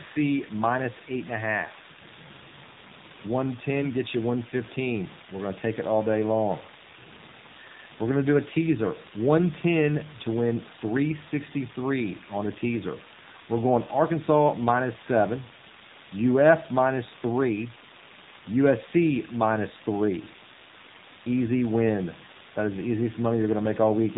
USC minus eight and a half. 110 gets you 115. We're going to take it all day long. We're going to do a teaser 110 to win 363 on a teaser. We're going Arkansas minus seven, UF minus three, USC minus three. Easy win. That is the easiest money you're going to make all weekend.